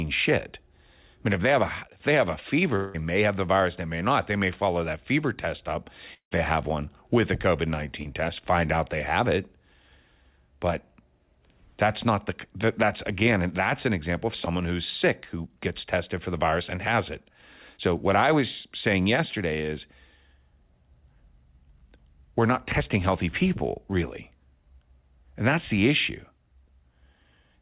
mean shit. I mean, if they have a if they have a fever, may have the virus, they may not. They may follow that fever test up they have one with a COVID nineteen test, find out they have it. But that's not the, that's again, that's an example of someone who's sick, who gets tested for the virus and has it. So what I was saying yesterday is we're not testing healthy people, really. And that's the issue.